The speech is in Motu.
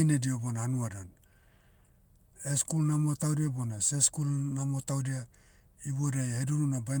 baine diho bona hanua dan. skul namo taudia bona seh skul namo taudia, iboudiai heduru na